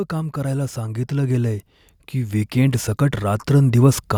काम करायला सांगितलं गेलंय की वीकेंडसकट रात्रंदिवस